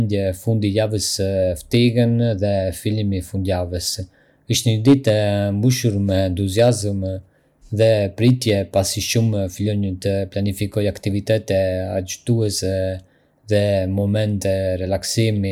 mendje fundi i javës së ftigën dhe fillimi i fundjavës. Është një ditë e mbushur me entuziazëm dhe pritje, pasi shumë fillojnë të planifikojnë aktivitete argëtuese dhe momente relaksimi